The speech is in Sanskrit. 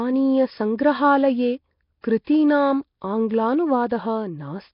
स्थानीयसङ्ग्रहालये कृतीनाम् आङ्ग्लानुवादः